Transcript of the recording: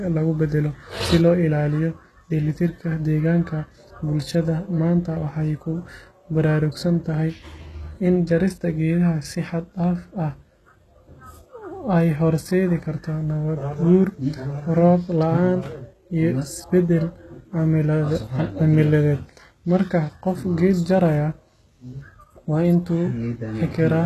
fahmo, deeli tirk bulshada, in jarista geedaha aay hor sedi karto roob laan iyo is badal macalimeed,